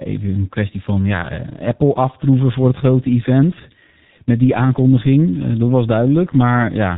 even een kwestie van ja, Apple aftroeven voor het grote event met die aankondiging. dat was duidelijk, maar ja,